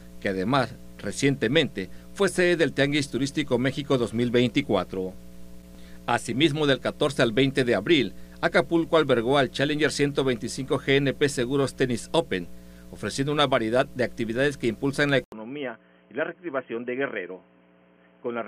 que además recientemente fue sede del Tianguis Turístico México 2024. Asimismo, del 14 al 20 de abril Acapulco albergó al Challenger 125 GNP Seguros Tennis Open, ofreciendo una variedad de actividades que impulsan la economía y la reactivación de Guerrero. Con la